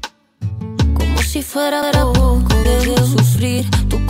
Como si fuera poco, veo sufrir tu